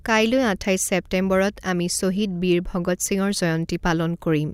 কাইলৈ আঠাইছ ছেপ্টেম্বৰত আমি শ্বহীদ বীৰ ভগৎ সিঙৰ জয়ন্তী পালন কৰিম।